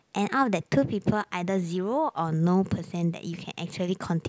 and out of the two people either zero or no percent that you can actually continue